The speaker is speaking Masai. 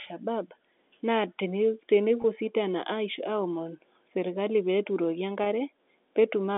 Al-shabaab naa tenepuo sii teena aomon serkali pee eturoki enkare pee etum